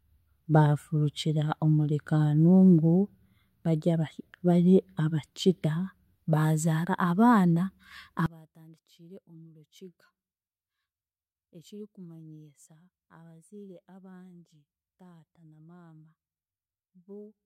baafurukira omuri Kanungu barya Aba- bari Abakiga baazaara abaana abaatandikiire omu Rukiga ekirikumanyiisa abaziire abangye; taata na maama bo